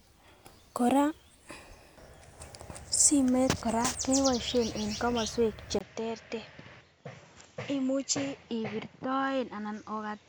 Koraa simoit Koraa keboishen en komoswek cheterter imuchi ibirtoen anan